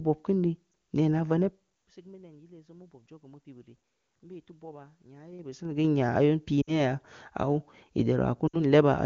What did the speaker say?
bo keun di, nenah vaneb sik mu nen yilesu mu bob zogo mu pibu rii, nbe iti bobaa, nyaye ii beu senigeu nya aaye npi neyha, auh, ii deriwa kunu, nleb auh,